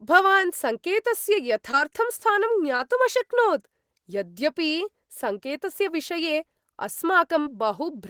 भवान् सङ्केतस्य यथार्थं स्थानं ज्ञातुम् अशक्नोत्, यद्यपि सङ्केतस्य विषये अस्माकं बहुभ्रमः